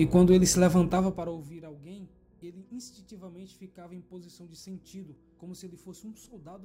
E quando ele se levantava para ouvir alguém, ele instintivamente ficava em posição de sentido, como se ele fosse um soldado